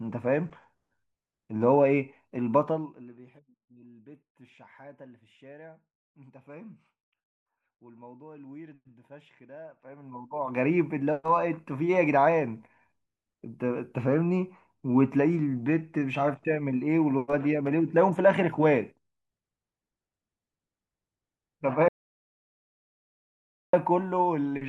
انت فاهم اللي هو ايه البطل اللي بيحب البت الشحاته اللي في الشارع انت فاهم والموضوع الويرد فشخ ده فاهم الموضوع غريب اللي هو إيه، انتوا في ايه يا جدعان انت انت فاهمني وتلاقيه البت مش عارف تعمل ايه والواد يعمل ايه وتلاقيهم في الاخر اخوات انت فاهم ده كله اللي مش